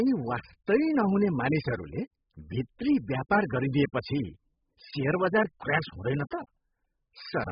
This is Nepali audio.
केही वास्तै नहुने मानिसहरूले भित्री व्यापार गरिएदिएपछि सेयर बजार क्र्यास हुँदैन त? सरम